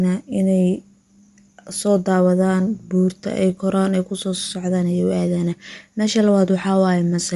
inay sodawadan, burta aay koran, kuso socdan ayay uadana, mesha labad waxa waye